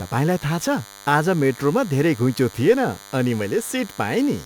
तपाईँलाई थाहा छ? आज मेट्रोमा धेरै घुइँचो थिएन अनि मैले सिट पाएँ नि।